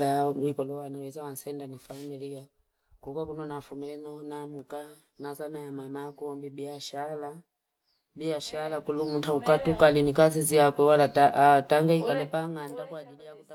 yakunikoloa nezewa nsenda nafamilia, kuko kunu nafunenwa namka nasama mamaa kombe biashala, biashala kulumuta ukati ni azizi yakwe wala ta ata ngenda mpanganda kwajili ya